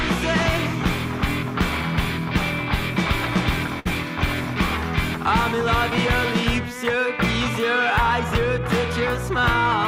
say. I'm in love, your lips, your kiss, your eyes, your touch, your smile